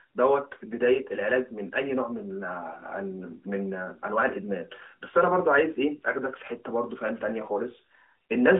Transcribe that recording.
دوت بداية العلاج من اي نوع من عن- من انواع الادمان بس انا برضو عايز ايه اخدك في حتة برضو فاهم تانية خالص الناس